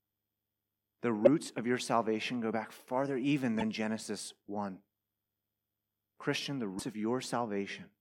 The roots of your salvation go back farther even than Genesis 1. Christian, the roots of your salvation